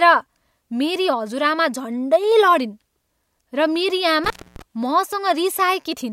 मेरी हजुरआमा झन्डै लडिन् र मेरी आमा मसँग रिसाएकी थिइन्।